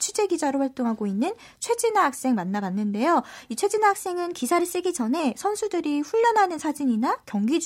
취재 취재 기자로 활동하고 있는 최진아 학생 만나봤는데요. 이 최진아 학생은 기사를 쓰기 전에 선수들이 훈련하는 사진이나 경기